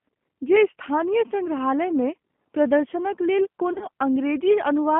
जे स्थानीय संग्रहालयमे प्रदर्शनक लेल कोनो अंग्रेजी अनुवाद